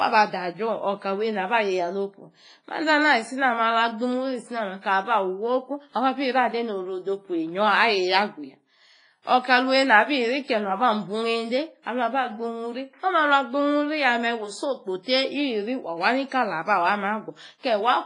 kalue nabayeya nopu. Manzi ana alisiname alagbimuri isiname kaba-woku, o̱babi iri agu ade no-oru odopu enyi- or aguya. awor kalue na biri kie nua ba bung yende alua ba gbumuri, omu alua- gbumuriyame, wu sokpo te iri awinka laba wame agu; ke wa